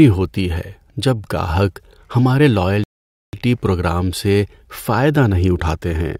ہوتی ہے جب گاہک ہمارے لائلٹی پروگرام سے فائدہ نہیں اٹھاتے ہیں۔